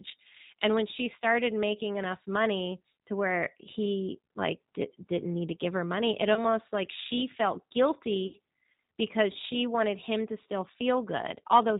and when she started making enough money to where he like d- didn't need to give her money it almost like she felt guilty because she wanted him to still feel good, although